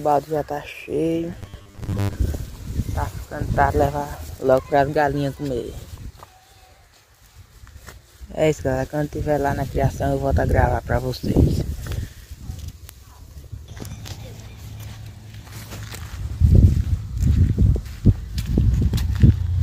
balde já tá cheio. Tá ficando tarde, levar logo para as galinhas comer. É isso, galera. Quando tiver lá na criação, eu volto a gravar para vocês.